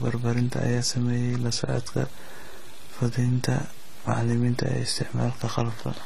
barbaarinta ayaa sameeyay la socodka fududaynta macalimiinta ee isticmaalka qalabka.